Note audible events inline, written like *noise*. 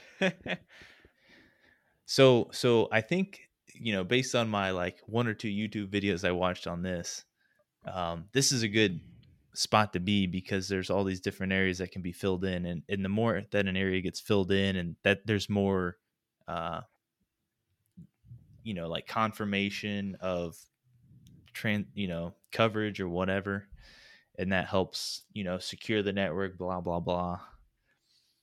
*laughs* So so I think you know based on my like one or two YouTube videos I watched on this, um, this is a good spot to be because there's all these different areas that can be filled in, and and the more that an area gets filled in, and that there's more. Uh, you know, like confirmation of trans, you know, coverage or whatever, and that helps you know secure the network blah blah blah